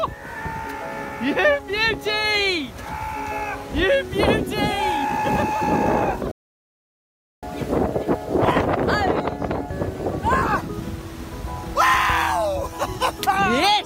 you beauty! You beauty!